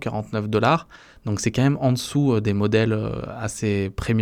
249 dollars. Donc c'est quand même en dessous euh, des modèles euh, assez premium